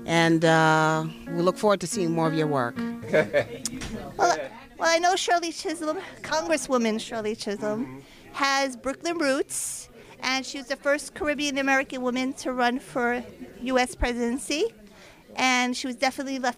and uh, we look forward to seeing more of your work. Well, I know Shirley Chisholm, Congresswoman Shirley Chisholm, mm-hmm. has Brooklyn roots, and she was the first Caribbean American woman to run for U.S. presidency. And she was definitely left